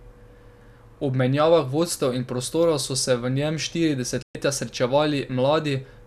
Ob menjavah vodstev in prostora so se v njem štiri desetletja srečevali mladi,